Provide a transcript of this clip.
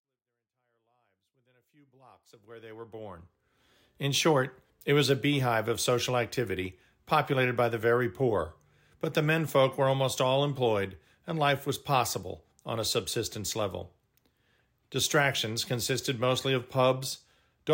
lived their entire lives within a few blocks of where they were born. In short, it was a beehive of social activity populated by the very poor, but the menfolk were almost all employed, and life was possible on a subsistence level. Distractions consisted mostly of pubs,